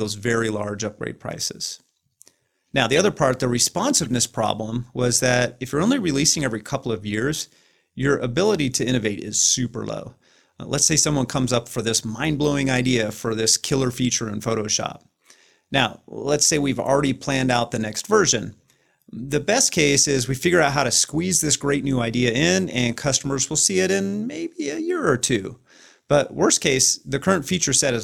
those very large upgrade prices. Now, the other part, the responsiveness problem, was that if you're only releasing every couple of years, your ability to innovate is super low. Uh, let's say someone comes up for this mind blowing idea for this killer feature in Photoshop. Now, let's say we've already planned out the next version. The best case is we figure out how to squeeze this great new idea in, and customers will see it in maybe a year or two. But worst case, the current feature set is